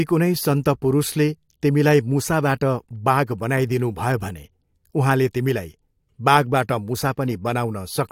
कुनै सन्त पुरुषले तिमीलाई मुसाबाट बाघ बनाइदिनुभयो भने उहाँले तिमीलाई बाघबाट मुसा पनि बनाउन